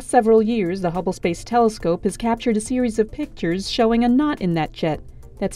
several years, the Hubble Space Telescope has captured a series of pictures showing a knot in that jet that's